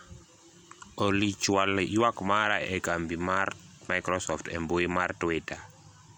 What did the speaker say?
Olly chwal ywak mara ne kambi mar microsoft e mbui mar twita